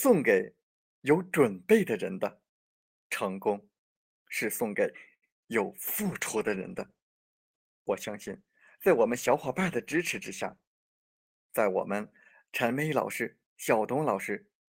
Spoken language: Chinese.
送给有准备的人的，成功是送给有付出的人的。我相信，在我们小伙伴的支持之下，在我们陈梅老师、小东老师